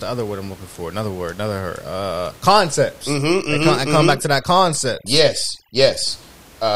the other word I'm looking for? Another word, another uh concepts. Mm-hmm, mm-hmm, it, come, it mm-hmm. back mm-hmm. to that concept. Yes, yes.